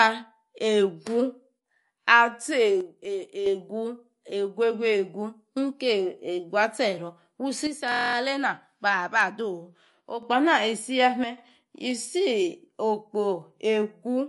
egu atsi egu eguegu, egu nikie egu atsi-ero wusis alana, bwaba dowu okpona isia mme yi si okpo egu